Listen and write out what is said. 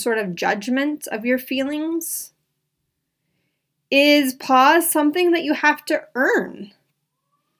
sort of judgment of your feelings? Is pause something that you have to earn?